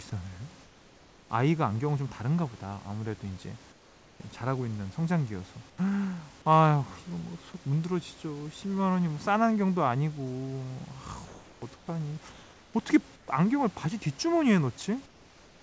비싸네. 아이가 안경은 좀 다른가 보다. 아무래도 이제 지금 잘하고 있는 성장기여서. 아휴, 이거 뭐속 문드러지죠. 12만원이 면싼 뭐 안경도 아니고. 아휴, 어떡하니. 어떻게 안경을 바지 뒷주머니에 넣지?